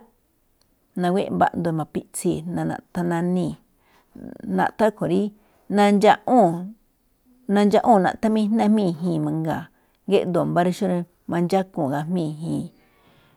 naguwée̱ꞌ mbá ꞌndunꞌ mo̱piꞌtsii̱, ná náꞌthán nánii̱. Naꞌthán rúꞌkhue̱n rí nandxaꞌwúu̱n, nandxaꞌwúu̱n, naꞌthán míjná jmíi̱n mangaa, géꞌdoo̱ mbá xó rí mandxákuu̱n gajmíi̱n i̱ji̱i̱n.